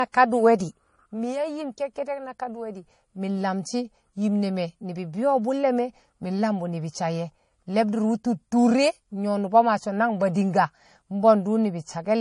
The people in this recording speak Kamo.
na kadi̱we̱ di̱, mi̱ yang yim ke̱kke̱de̱k na kadi̱we̱ di̱ mi̱ nlamshi yim ne̱me̱ ni̱bi̱ be̱yo̱ bṵlle̱ me̱, mi̱nlambu ni̱bi̱ sayye̱ le̱bdi̱r wṵ tṵtṵṵr e̱ nyo̱ nṵba maa so̱ nang badingka bwandu ni̱bi̱ sakke̱le̱